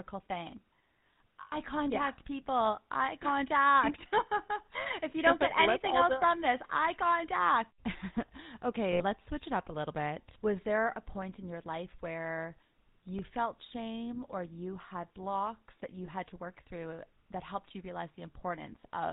thing. contact, yeah. people. Eye contact. if you don't get anything else the- from this, eye contact. okay, let's switch it up a little bit. Was there a point in your life where you felt shame or you had blocks that you had to work through that helped you realize the importance